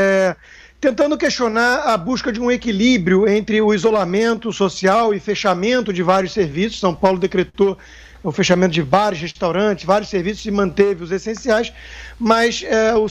é, tentando questionar a busca de um equilíbrio entre o isolamento social e fechamento de vários serviços. São Paulo decretou o fechamento de vários restaurantes, vários serviços e manteve os essenciais, mas é, o